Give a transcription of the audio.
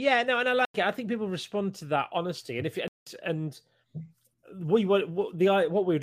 Yeah, no, and I like it. I think people respond to that honesty, and if and and we what, the what we would